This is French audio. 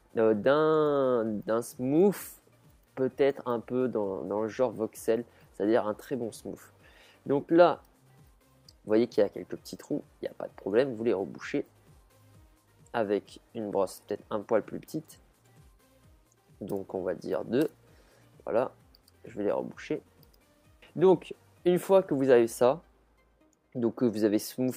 euh, d'un smooth peut-être un peu dans, le genre voxel, c'est-à-dire un très bon smooth. Donc là, vous voyez qu'il y a quelques petits trous, il n'y a pas de problème, vous les rebouchez avec une brosse peut-être un poil plus petite, donc on va dire 2, voilà, je vais les reboucher. Donc une fois que vous avez ça, donc que vous avez smoothé